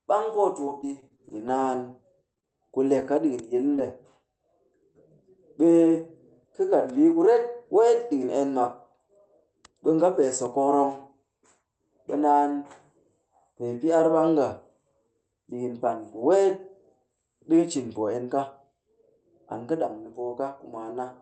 ɓang poo tukup ni yi naan ku le ka ɗikin yil nde. Ɓe ka kat mbii kuret wee ɗikin em mak. Ɓe nga pee so kokorong. Ɓe naan pee pɨ ar ɓang nga ɗikin pan ku weet ɗi kɨ cin poo en ka. An kɨ ɗang ni poo ka ku mwaan na,